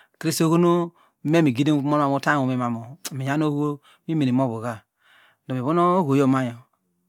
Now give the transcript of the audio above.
kress ohonu memgidmunom utanywome mam myram oho imeneimovuka do mevon ohoyoma